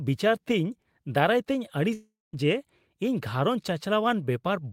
ᱵᱤᱪᱟᱹᱨᱛᱮᱧ ᱫᱟᱨᱟᱭᱛᱮᱧ ᱟᱹᱲᱤᱥ ᱡᱮ ᱤᱧ ᱜᱷᱟᱸᱨᱚᱡ ᱪᱟᱪᱟᱞᱟᱣᱟᱱ ᱵᱮᱯᱟᱨ